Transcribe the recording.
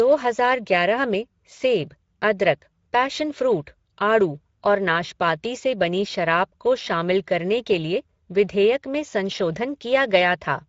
दो हज़ार ग्यारह में सेब, अदरक, पैशन फ़्रूट, आड़ू और नाशपाती से बनी शराब को शामिल करने के लिए विधेयक में संशोधन किया गया था।